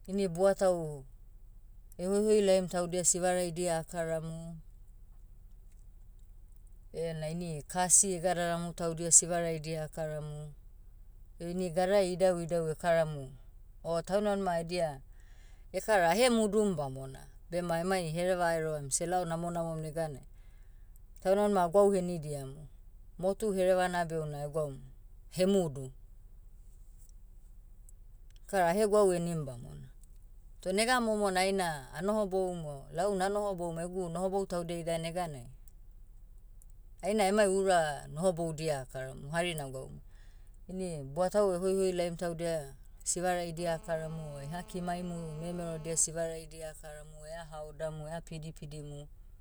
ini buatau, ehoihoilaim taudia sivaraidia akaramu, ena ini kasi egadaramu taudia sivaraidia akaramu, heini gadara idauidau ekaramu. O taunmanima edia, ekara ahemudum bamona. Bema emai hereva aeroam selao namonamom neganai, taunmanima agwau henidiamu. Motu herevena beh una egwaum, hemudu. Kara ahegwau henim bamona. Toh nega momo na aina, anohoboum o lau nanohoboum egu nohobou taudia ida neganai, aina emai ura nohoboudia akaramu. Hari nagwaum, ini buatau ehoihoi laim taudia, sivaraidia akaramu o eha kimamimu memerodia sivaraidia akaramu ea haodamu eha pidipidimu.